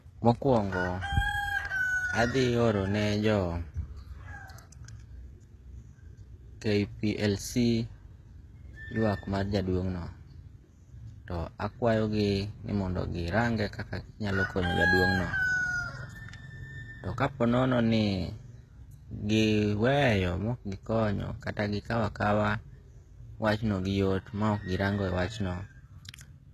Mokuongo' athi orone jo Kplc ywak mar jaduong'no, to akwayogi ni mondo gi range' kaka ginyalo konyo jadwong'no to ka ponononi giweyo ma ok gikonyo kata gikawo akawa wachno gi yot ma ok gi rango' e wachno,